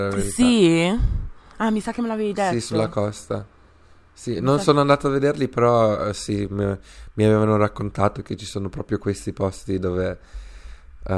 la verità. Sì? Ah, mi sa che me l'avevi detto. Sì, sulla costa. Sì, mi non sono che... andato a vederli, però eh, sì, mi, mi, avevano raccontato che ci sono proprio questi posti dove,